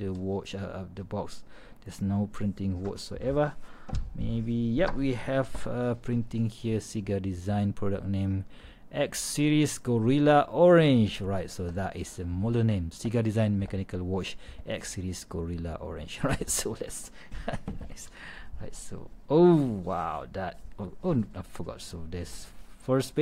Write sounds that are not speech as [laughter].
the watch uh, of the box there's no printing whatsoever maybe yep we have uh, printing here Ciga design product name X Series Gorilla Orange. Right, so that is the model name. Ciga Design Mechanical Watch X Series Gorilla Orange. [laughs] Right, so let's [laughs] nice. Right, so oh wow, that oh, oh I forgot. So this first